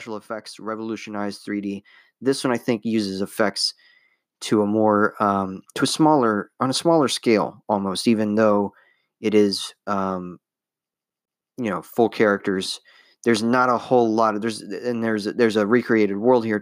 effects, revolutionized 3D. This one, I think, uses effects to a more um, to a smaller on a smaller scale almost even though it is um, you know full characters there's not a whole lot of there's and there's there's a recreated world here